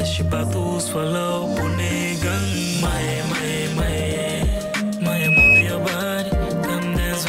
și patus falau bunegan Mai, mai, mai Mai move your body, come dance